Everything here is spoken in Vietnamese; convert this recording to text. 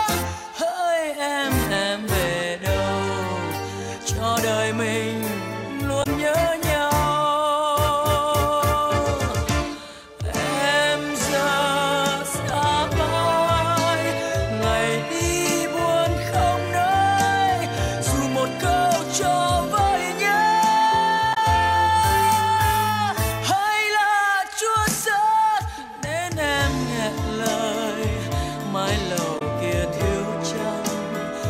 hỡi em em về đâu cho đời mình luôn nhớ